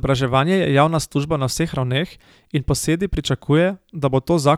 Izobraževanje je javna služba na vseh ravneh in Posedi pričakuje, da bo to